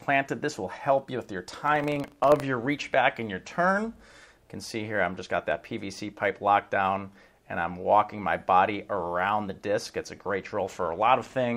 planted. This will help you with your timing of your reach back and your turn. You can see here, I've just got that PVC pipe locked down and I'm walking my body around the disc. It's a great drill for a lot of things,